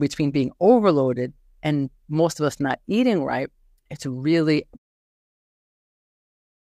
between being overloaded and most of us not eating right, it's really a problem to detoxify. Oh, one